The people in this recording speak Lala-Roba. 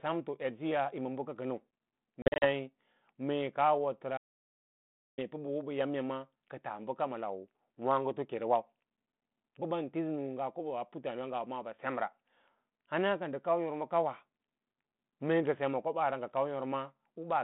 samto edsiya yi ma bəka kənəu mei mee ka wo təroo pə bə wo ɓə yâmyâm ma ka taa bəkə ke ma lawǎǎgo kêê yâ wa’u bə ɓan ti nu̍ū nga kobaa a puttas diwa ngawa ɓa ɗem ra hana ka ndə kau yônsa kawa mee ngə dem ma kobas ra ngə kau yôrma ɓaa